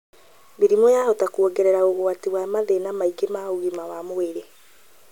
Mĩrimũ yahota kwongerera ũgwati wa mathĩna mangĩ ma ũgima wa mwĩrĩ.